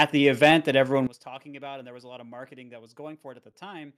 at the event that everyone was talking about and there was a lot of marketing that was going for it at the time,